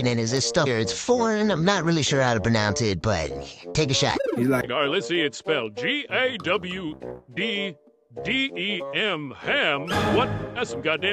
is this stuff here. It's foreign. I'm not really sure how to pronounce it, but take a shot. He's like, All right, let's see It's spelled G A W D D E M ham? What? That's some goddamn